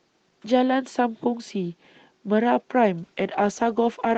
Jalan SAM Kongsi Mera Prime and Alsagoff Arab